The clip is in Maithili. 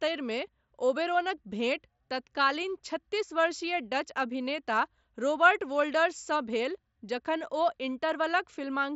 मे, ओबेरॉनक भेँट तत्कालीन छत्तीस वर्षीय डच अभिनेता रॉबर्ट वोल्डर्ससँ भेल, जखन ओ इण्टरवलक फिल्मांकन